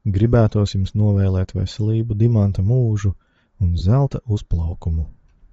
Gribētos jums novēlēt veselību, dimanta mūžu un zelta uzplaukumu.